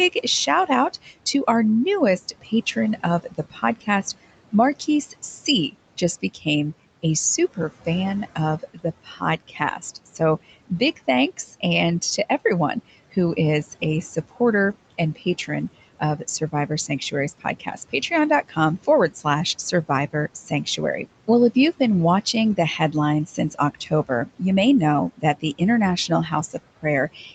shout out to our newest patron of the podcast, Marquise C just became a super fan of the podcast. So, big thanks and to everyone who is a supporter and patron of Survivor Sanctuary's podcast, patreon.com forward slash survivor sanctuary. Well, if you've been watching the headlines since October, you may know that the International House of Prayer in